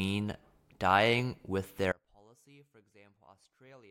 Queen dying with their